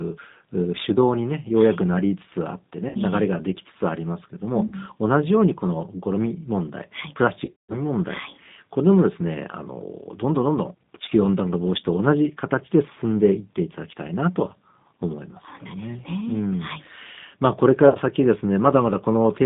主導にねようやくなりつつあってね、はい、流れができつつありますけども、えーうん、同じようにこのゴミ問題、はい、プラスチックゴミ問題、はい、これもですねあのどんどんどんどん地球温暖化防止と同じ形で進んでいっていただきたいなとは思いますね。すねうんまあ、これから先ですねまだまだこのテ